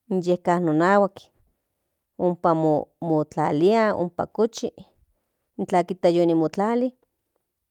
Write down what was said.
inye ka monahual ompa mo tlalia ompa ni motlali